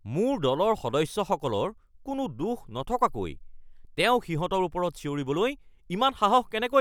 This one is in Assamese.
মোৰ দলৰ সদস্যসকলৰ কোনো দোষ নথকাকৈ তেওঁ সিহঁতৰ ওপৰত চিঞৰিবলৈ ইমান সাহস কেনেকৈ